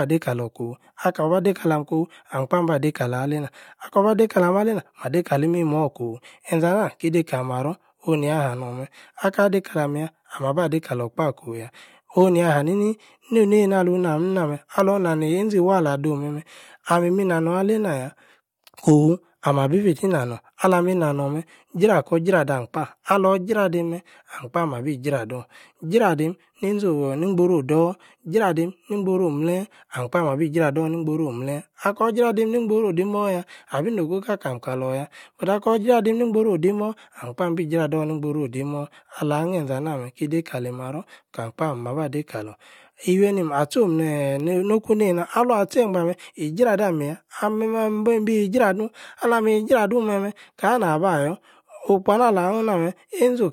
kalor-kofu. akor-bah-deī kalam-kofu. ahm-kpa-bah dei kalor aleina. akor-bah-dei ka-am aleina. mah-dei kali-imimor kofu. enȝe-anahi ki-dei kalī-marror. onu-nia-hanorn-meh. aka-dei kalam-yah. amaba-deī-kalor-kpah kofu-yah. onu-nia-hanini. neinei-na aluna-neī-nah meh. alor-nani-einȝi-walla ado'm meh-meh. ami-mi-nanorn akina-yah. kofu ama-bi-fiei-e-nanorn. alah-mi nanorn-meh. jra-kor-jradam-kpah. alor-jradaim-meh. ahm-kpah mabi-jrador. jradim. neiȝor-ni-gboro-door. jradim ni-gboro-omleeeh. ahm-kpah mabi-jrador ni-gboro-omleeh. akor j̄radīm ni-gboro-odimor-yah. abi-no-go-go ah-kam-kalor-yah. but akor jradim ni-gboro-odimor. ahm-kpa bi-jrador ni-gboro-odimor alah-hne-enȝa-na-meh. ki-dei-kali-maror. kam-kpa. maba dei-kalor. iwiemim ah-tcho'm neeeh noh-ku-neina alvan tchei-gbah-meh. ijradami-yah. ami-meh-unh-bii jradu. alami-ijradu-meh-meh. kana-na-bayor? okpo-anah-alahnu-na-meh. einȝi